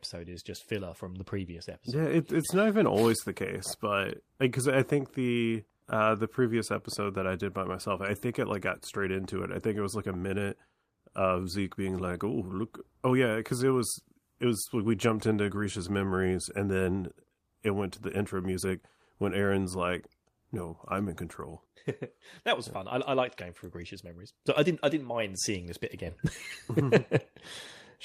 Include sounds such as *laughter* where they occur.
episode is just filler from the previous episode. Yeah, it, it's not even always the case, but because I think the uh, the previous episode that I did by myself, I think it like got straight into it. I think it was like a minute of Zeke being like, "Oh, look, oh yeah," because it was it was like we jumped into Grisha's memories, and then it went to the intro music when Eren's like, "No, I'm in control." *laughs* that was fun. I, I liked going through Grisha's memories, so I didn't I didn't mind seeing this bit again. *laughs* *laughs*